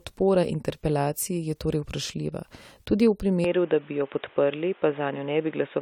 podpora interpelaciji je torej vprašljiva, tudi v primeru, da bi jo podprli, pa zanjo ne bi glasovalo